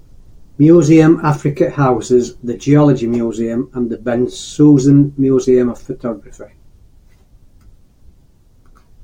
Museum Africa houses The Geology Museum and the Bensusan Museum of Photography.